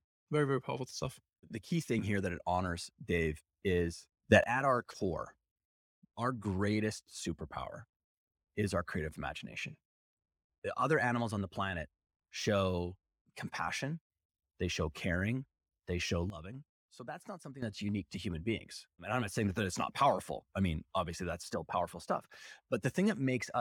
very very powerful stuff. The key thing here that it honors, Dave, is that at our core, our greatest superpower is our creative imagination. The other animals on the planet show compassion, they show caring, they show loving, so that's not something that's unique to human beings. And I'm not saying that it's not powerful. I mean, obviously that's still powerful stuff. But the thing that makes